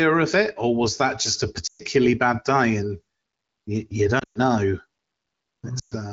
of it, or was that just a particularly bad day? And you, you don't know. It's. Hmm. Uh,